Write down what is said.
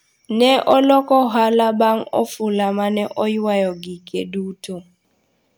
ne oloko ohala bang' ofula mane oywayo gike duto